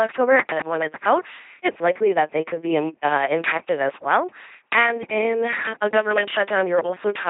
October. Uh, when it's out, it's likely that they could be um, uh, impacted as well. And in a government shutdown, you're also